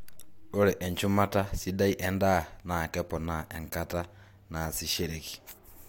ore enchumata sidai endaa naa keponaa enkata naasishreki